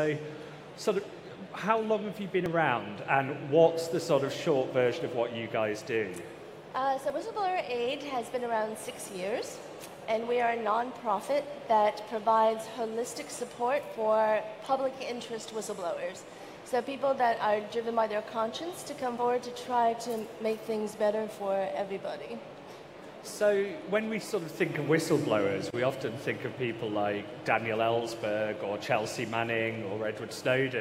sort of, how long have you been around, and what's the sort of short version of what you guys do? Uh, so, Whistleblower Aid has been around six years and we are a nonprofit that provides holistic support for public interest whistleblowers. So people that are driven by their conscience to come forward to try to make things better for everybody. So when we sort of think of whistleblowers, we often think of people like Daniel Ellsberg or Chelsea Manning or Edward Snowden,